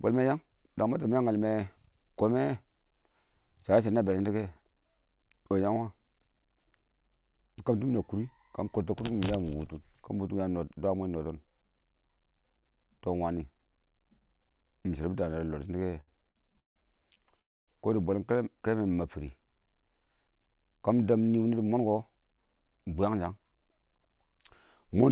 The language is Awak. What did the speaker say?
bwɔl mɛ yang wɪɪn dang ma tɪn yang ngal mɛ wɛ sham shɪdɔ na bɛ dɪ shɔnɪ kɛ wɔ yang wangɪn bɪ kəmti mɪn a kʊn kə bɪ kəm kɛ ya yʊ dɪ dwa mwɛ iɪng nɔtɪn, tɔnɪwanɪ shɪdɔ bɪ dnwatɔnm dnwatɔnm iɔ dɪ shɪ kɛ kɪɪndɪ bwɛlikɛ lɛ mɪn mab fɪrɪ kə kɛshɛ nɪdɪ mɔn kɔ iɪng bwɪɪnyang shang mɔn